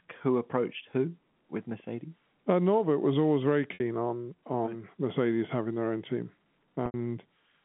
who approached who with Mercedes? Uh, Norbert was always very keen on on right. Mercedes having their own team, and